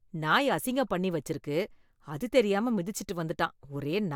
நாய் அசிங்கம் பண்ணி வச்சிருக்கு அது தெரியாம மிதிச்சிட்டு வந்துட்டான், ஒரே